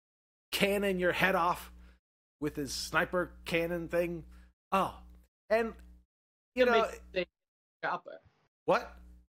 cannon your head off with his sniper cannon thing. Oh, and you know, chopper. What?